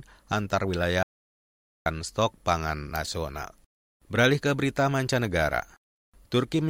antar wilayah meningkatkan stok pangan nasional. Beralih ke berita mancanegara. Turki